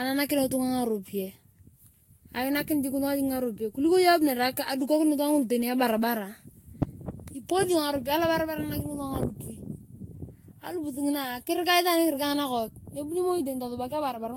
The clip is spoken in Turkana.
ainanakin ngitunga ngaropijae. kuliko iyong adukokin ngitunga ngulu ebarabarak iposi alobarbar aluput kirika itaan nakook nebuni moi tani tosubak ebarbar